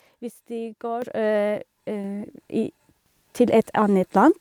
Hvis de går i til et annet land.